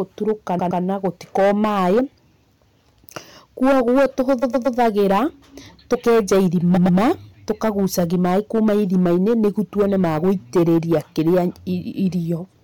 turkana gũtiko na maĩ, kwoguo tũhũthagĩra, tũkenja iriama, tũkagucagia maĩ kuma irima-inĩ nĩguo tuone ma gũitírĩria kĩrĩa, irio.